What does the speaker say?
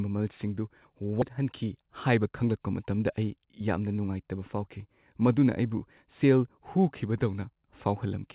ꯃꯃꯜꯁꯤꯡꯗꯨ ꯍꯦꯟꯒꯠꯍꯟꯈꯤ ꯍꯥꯏꯕ ꯈꯪꯂꯛꯄ ꯃꯇꯝꯗ ꯑꯩ ꯌꯥꯝꯅ ꯅꯨꯡꯉꯥꯏꯇꯕ ꯐꯥꯎꯈꯤ, ꯃꯗꯨꯅ ꯑꯩꯕꯨ ꯁꯦꯜ ꯍꯨꯈꯤꯕꯗꯧꯅ ꯐꯥꯎꯍꯜꯂꯝꯈꯤ꯫